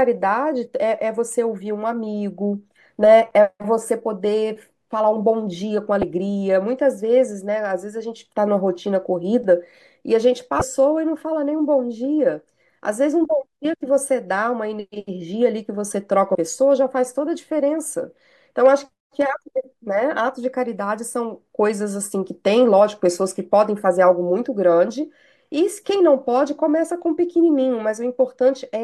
caridade é, é você ouvir um amigo, né? É você poder falar um bom dia com alegria. Muitas vezes, né? Às vezes a gente tá numa rotina corrida e a gente passa pessoa e não fala nem um bom dia. Às vezes, um bom dia que você dá, uma energia ali que você troca pessoa já faz toda a diferença. Então, acho que né? Atos de caridade são coisas assim que tem, lógico, pessoas que podem fazer algo muito grande, e quem não pode, começa com um pequenininho, mas o importante é